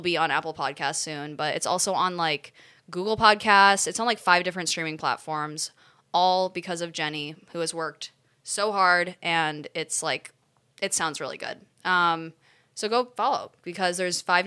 be on Apple Podcasts soon, but it's also on like Google Podcasts. It's on like five different streaming platforms, all because of Jenny, who has worked so hard and it's like, it sounds really good. Um, so go follow because there's five